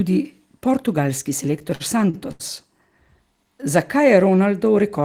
tudi portugalski selektor Santos: 'Zakaj je Ronaldov